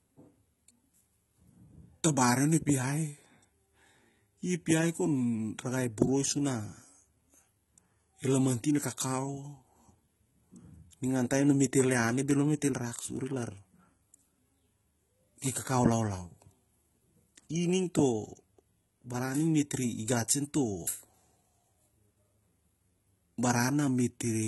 tabar i onep iai su el lamantin el kakau ningan taim na mit el ian i ap bel ma mit el rat suri lar ki kakau laulau ining baran ning mit re gat sen to baran na mit